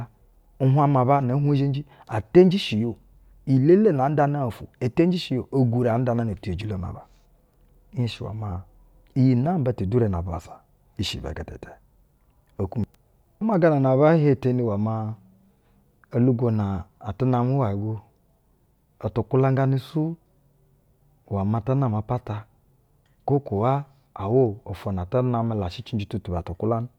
la. Nhwa ma-aba na ee hwenzhenji e tiyinji shi ya o, iyi elele nɛ aa ndana ufwu, e tiyinji shi ya o, e gwure aa ndanana tiyejilo na abo. Nhenshi iwɛ maa, iyi nɛ namba tedure na bubassa i shɛ ibɛ gɛtɛtɛ okwu ma. Ama gana bee henteni iwe maa, olugo na atɛ namɛ hwuwayɛ go, itu kwulanganɛ su iwɛ maa ta nama apata okwo kuwa ofwo na atu namɛ la shɛ cɛnjɛ tutu aba-utu kulanɛ?